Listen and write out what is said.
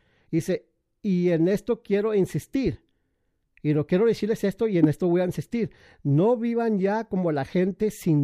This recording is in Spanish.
Dice, y en esto quiero insistir. Y no quiero decirles esto y en esto voy a insistir. No vivan ya como la gente sin